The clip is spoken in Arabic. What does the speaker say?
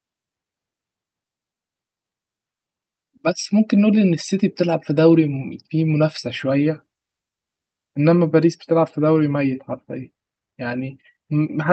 بس ممكن نقول ان السيتي بتلعب في دوري م- فيه منافسة شوية انما باريس بتلعب في دوري ميت حرفيا يعني م-